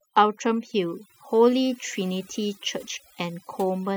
Outram Hill Holy Trinity Church and Coleman